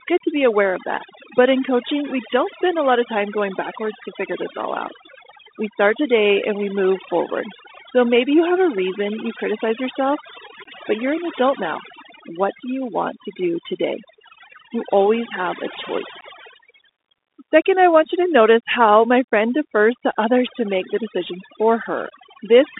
good to be aware of that, but in coaching, we don't spend a lot of time going backwards to figure this all out. We start today and we move forward. So maybe you have a reason you criticize yourself, but you're an adult now. What do you want to do today? You always have a choice. Second, I want you to notice how my friend defers to others to make the decisions for her. This